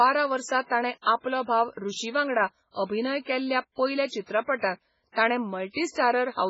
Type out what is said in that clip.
बारा वर्सा ताणें आपलो भाव ऋषी वांगडा अभिनय केल्ल्या पयल्या चित्रपटांत ताणें मल्टी स्टारर